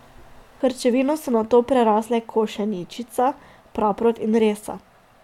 Krčevino so nato prerasle košeničica, praprot in resa.